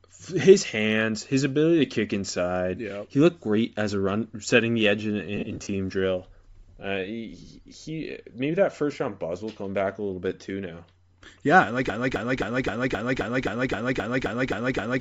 His hands, his ability to kick inside. Yeah. He looked great as a run, setting the edge in, in, in team drill. Uh, he, he maybe that first round buzz will come back a little bit too now. Yeah, like fucking